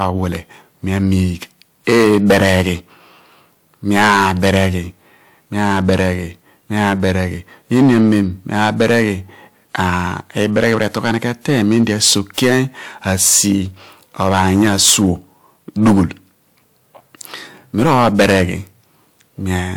rowile ku mi amigh ibereghi mi abereghi mi aaber eghi ini amem ku mi aabereeghi uni amem ku mi aabereghi ateeny mem di asolieny mateen ophaanya esuogh dughul mi r'ober eghi ku mi